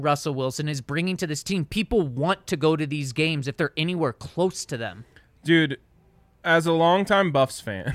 Russell Wilson is bringing to this team. People want to go to these games if they're anywhere close to them. Dude, as a longtime Buffs fan,